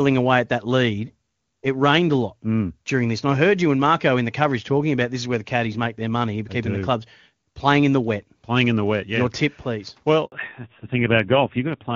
away at that lead. It rained a lot mm. during this. And I heard you and Marco in the coverage talking about this is where the caddies make their money, keeping the clubs playing in the wet. Playing in the wet, yeah. Your tip, please. Well, that's the thing about golf. You've got to play